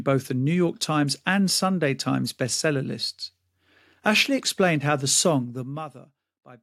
both the New York Times and Sunday Times bestseller lists. Ashley explained how the song The Mother by